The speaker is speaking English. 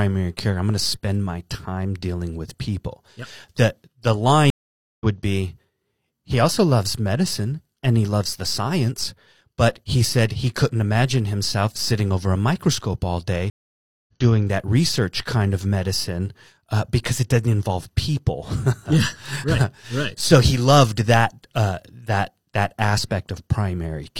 primary care. I'm going to spend my time dealing with people. Yep. The the line would be he also loves medicine and he loves the science, but he said he couldn't imagine himself sitting over a microscope all day doing that research kind of medicine. Uh, because it doesn't involve people. yeah, right, right. So he loved that uh, that that aspect of primary